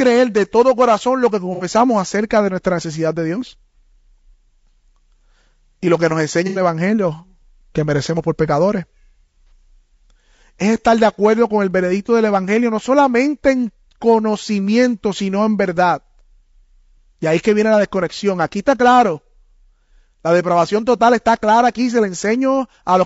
creer de todo corazón lo que confesamos acerca de nuestra necesidad de Dios. Y lo que nos enseña Evangelio, que merecemos por pecadores. Es estar de acuerdo con el veredicto del Evangelio, no solamente en conocimiento, sino en verdad. Y ahí es que viene la desconexión. Aquí está claro la depravación total está clara aquí, se la enseño a los